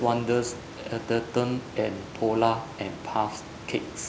Wonders Atherton and Polar and Puff Cakes